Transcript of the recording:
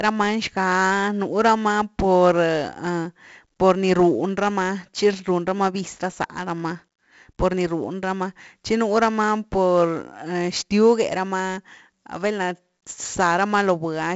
ra many xga, nú rama por por ni run rama tchi run rama viz ra za rama, por ni run rama, tchi nú rama por xtyuge rama velna rza rama lo vh’ah